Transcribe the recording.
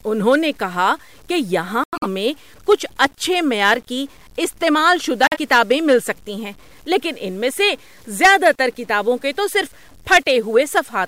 انہوں نے کہا کہ یہاں ہمیں کچھ اچھے معیار کی، استعمال شدہ کتابیں مل سکتی ہیں لیکن ان میں سے زیادہ تر کتابوں کے تو صرف پھٹے ہوئے صفحات